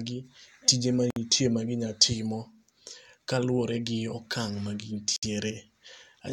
Tije manitie ma ginya timo ka luwore gi okang' ma gintie.